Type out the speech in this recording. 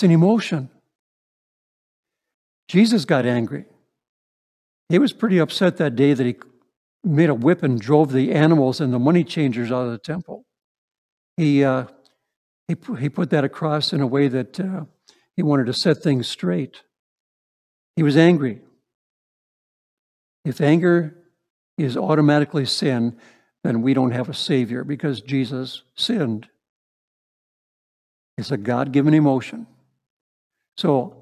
an emotion. Jesus got angry. He was pretty upset that day that he made a whip and drove the animals and the money changers out of the temple. He uh, he, he put that across in a way that uh, he wanted to set things straight. He was angry. If anger is automatically sin, then we don't have a Savior because Jesus sinned. It's a God given emotion. So